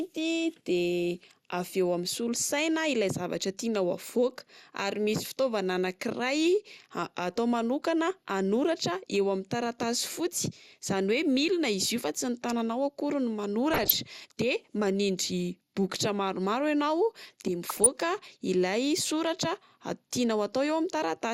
printy de avy eo amin'ny solosaina ilay zavatra tianao havoaka. Ary misy fitaovana anak'iray atao manokana anoratara eo amin'ny taratasy fotsy izany oe milina izy io fa tsy oe ny tananao akory no manoratra de manindry bokotra maromaro ianao de mivoaka ilay soratra a- tianao atao eo amin'ilay taratasy,